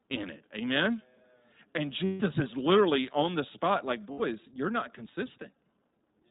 in it. Amen. And Jesus is literally on the spot like, "Boys, you're not consistent."